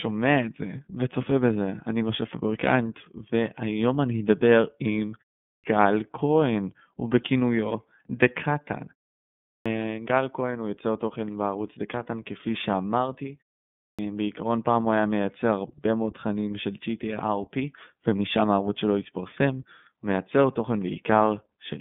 ששומע את זה וצופה בזה, אני משה פברקנט, והיום אני אדבר עם גל כהן, ובכינויו דה אה, קטן. גל כהן הוא יוצר תוכן בערוץ דה קטן, כפי שאמרתי. אה, בעיקרון פעם הוא היה מייצר הרבה מאוד תכנים של GTRP, ומשם הערוץ שלו התפרסם. הוא מייצר תוכן בעיקר של